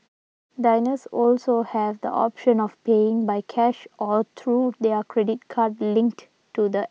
diners also have the option of paying by cash or through their credit card linked to the